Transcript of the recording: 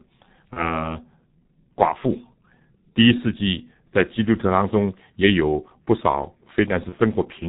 呃，寡妇，第一世纪在基督徒当中也有不少，非但是生活贫